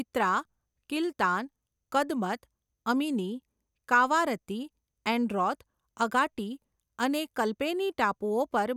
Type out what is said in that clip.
બિત્રા, કિલતાન, કદમત, અમિની, કાવારત્તી, એન્ડ્રોથ, અગાટ્ટી અને કલ્પેની ટાપુઓ પર